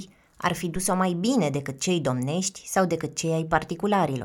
ar fi dus-o mai bine decât cei domnești sau decât cei ai particularilor.